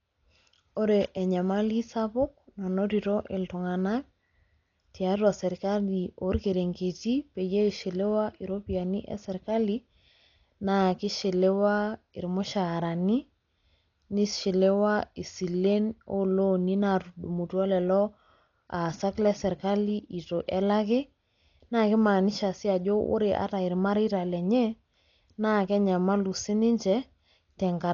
Ore enyamali sapuk nanotito iltung'anak tiatua serkali orkereng'eti peyie ishiliwa iropiani e serkali naake ishelewa irmushaarani, nishilewa isilen oo looni naatudumutua lelo aasak le serkali itu elaki naake imaanisha sii ajo ore ata irmareita lenye naake enyamalu sininje tenkata